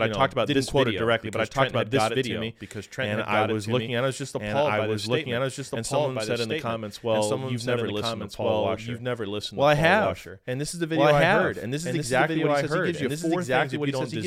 you know, didn't quote it directly, but I talked about this video because Trent had got it to me and I was looking at it. I was just appalled by this statement. And someone said in the comments, Well, you've never listened to Paul Washer. Well, I have. And this is the video I heard. And this is exactly what he says. He